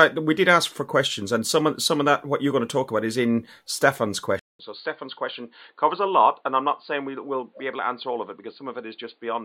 I we did ask for questions and some of some of that what you're going to talk about is in Stefan's question. So Stefan's question covers a lot, and I'm not saying we will be able to answer all of it because some of it is just beyond